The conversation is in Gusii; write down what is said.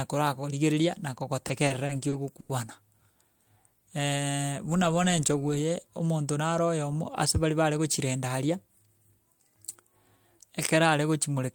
koragorigereria na kogotegerera nki ogokwana. Buna bono enchogu eye omonto naro oyomo ase bare baregochirenda aria ekero aregochimoreka